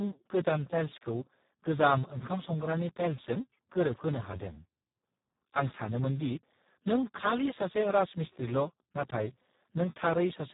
गोदान टाइल्सखौ गोजाम ओंखाम संग्रानि टाइल्सजों गोरोबहोनो हादों। आं सानोमोन दि नों खालि सासे राजमिस्त्रील' नाथाय नों थारै सासे